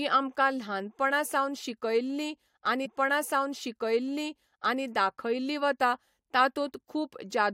आमकां ल्हानपणा सावन शिकयल्ली आनी दाखयल्ली वता तातूंत खूब